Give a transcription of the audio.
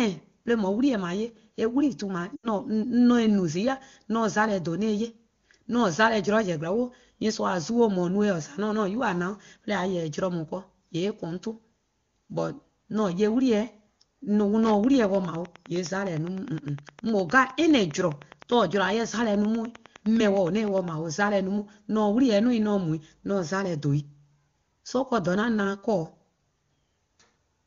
dele: 'de :on 'ye 'wli-eh :dao' :ye. Eh 'wlii :tu :dao' 'on se-uh no 'on se 'mona dhen :zai' 'on se-eh 'ye. 'An 'mona, :mor zorn zen zorn bo, nyorsor :an zio' :mor no-eh :or :za mor-: 'dekorn: 'an-a'a: 'nynuu: a 'nyinor 'de :a :yeh-dih a zorn-we-eh :daa ken, :yee' eh :korn 'on 'ton. But 'an 'ye 'wli-eh 'on se 'wli-eh 'ble 'o :yee' 'mona-a 'on 'o :onon:. Deh 'jeh zorn 'o zorn 'mona-a no 'on 'weh, 'on 'b;e 'o 'on se-eh 'ble 'o 'mona-a no 'on 'weh. 'On :se-' 'wli-eh 'duo: 'i 'on :se-' 'mona dhen 'da mu 'i. So 'do :dha 'an na-dih-a 'do :wor 'o. '